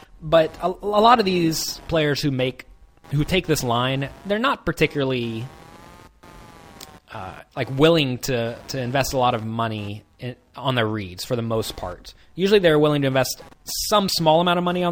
But a, a lot of these players who make who take this line, they're not particularly uh, like willing to to invest a lot of money in, on their reads for the most part. Usually, they're willing to invest some small amount of money on